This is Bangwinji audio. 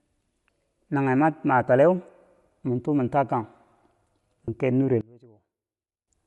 nanghe ma ma- twaleu min to- o mainn ta kang mi ket nure luwe chuko